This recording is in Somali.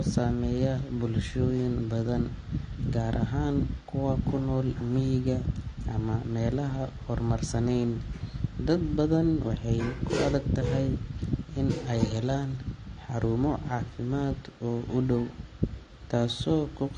saameeya bulshooyin badan, gaar ahaan kuwa ku nool miyiga ama meelaha aan horumarsanayn. Dad badan waxay ku adag tahay inay helaan xarumo caafimaad oo u dhow, taasoo ku